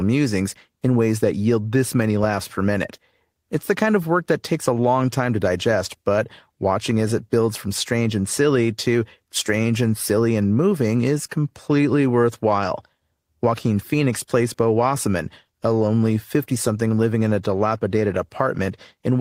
musings in ways that yield this many laughs per minute. It's the kind of work that takes a long time to digest, but watching as it builds from strange and silly to strange and silly and moving is completely worthwhile. Joaquin Phoenix plays Beau Wasserman, a lonely 50 something living in a dilapidated apartment in